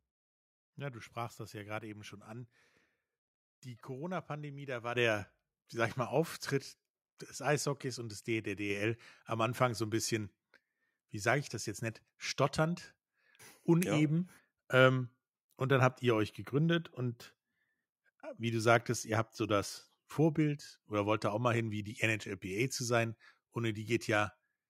Ja, du sprachst das ja gerade eben schon an. Die Corona-Pandemie, da war der, sag ich mal, Auftritt des Eishockeys und des DDDL e e am Anfang so ein bisschen, wie sage ich das jetzt nicht, stotternd, uneben. Ja. Ähm, und dann habt ihr euch gegründet und wie du sagtest, ihr habt so das Vorbild oder wollt da auch mal hin, wie die NHLPA zu sein. Ohne die geht ja